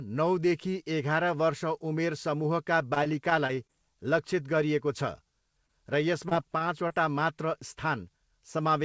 नौदेखि एघार वर्ष उमेर समूहका बालिकालाई लक्षित गरिएको छ र यसमा पाँचवटा मात्र स्थान समावेश